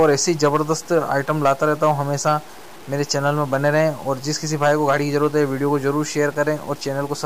और ऐसे ही ज़बरदस्त आइटम लाता रहता हूँ हमेशा मेरे चैनल में बने रहें और जिस किसी भाई को गाड़ी की ज़रूरत है वीडियो को ज़रूर शेयर करें और चैनल को